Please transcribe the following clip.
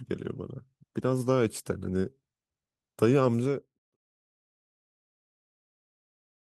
geliyor bana. Biraz daha içten. Hani Dayı amca dayı, ne, amca baba yarısı mıdır derler.